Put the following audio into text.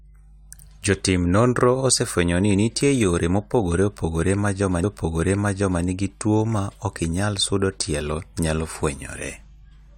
Jotim nonro osefwenyo ni nitie yore mopogore opogore ma joma nigi tuo ma okinyal sudo tielo nyalo fwenyoree.